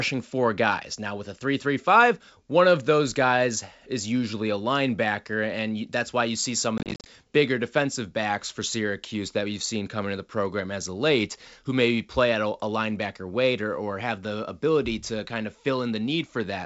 rushing four guys. Now, with a three-three-five, one of those guys is usually a linebacker, and you, that's why you see some of these bigger defensive backs for Syracuse that we've seen come into the program as of late, who maybe play at a, a linebacker weight or, or have the ability to kind of fill in the need for that.